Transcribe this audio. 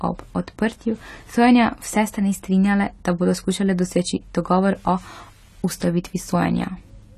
ob odprtju sojenja vse strani strinjale, da bodo skušale doseči dogovor o ustavitvi sojenja.